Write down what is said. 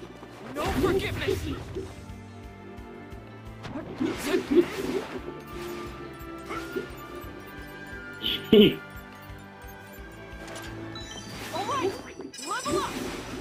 No forgiveness. All right, level up.